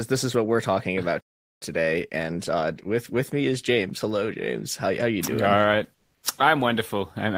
is this is what we're talking about today. And uh, with with me is James. Hello, James. How how you doing? All right, I'm wonderful. I'm